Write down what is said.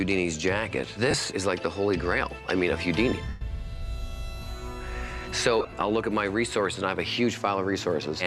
Houdini's jacket. This is like the holy grail, I mean, of Houdini. So I'll look at my resources, and I have a huge file of resources,